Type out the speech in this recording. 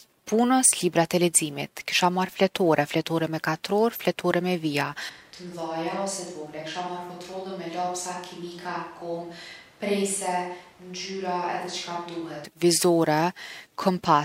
punës, librat e leximit. Kisha marrë fletore, fletore me katror’, fletore me vija, t’mdhaja ose t’vogla. E kisha marr fotrollën me lapsa, kimika, gomë, prehse, ngjyra edhe çka m’duhet, vizore, kompas.